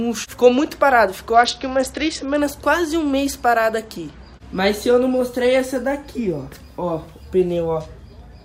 murcho. Ficou muito parado, ficou acho que umas três semanas, quase um mês parado aqui. Mas se eu não mostrei essa daqui, ó. Ó, o pneu, ó.